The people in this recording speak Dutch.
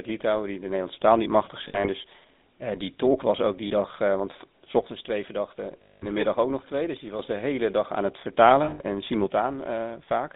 uit Litouwen die de Nederlandse taal niet machtig zijn. Dus die tolk was ook die dag, want S ochtends twee verdachten de middag ook nog twee. Dus die was de hele dag aan het vertalen en simultaan eh, vaak.